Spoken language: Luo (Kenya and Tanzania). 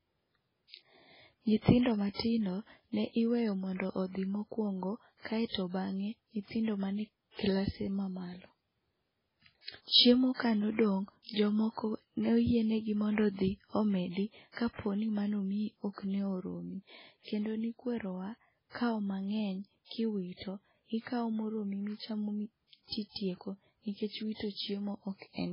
Nyithindo matindo ne iweyo mondo odhi mokwongo, kaeto bang'e nyithindo mane klase mamalo. Chiemo kanodong', jomoko ne oyienegi mondo odhi omedi kapo ni manomiyi ok ne oromi. Kendo nikwerowa kawo mang'eny kiwito, ikawo moromi michamo titieko nikech wito chiemo ok en